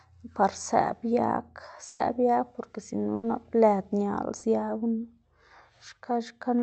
par sëꞌb yag sëꞌb yag porke si no nap lëd ñalá sia gunu. Xka xka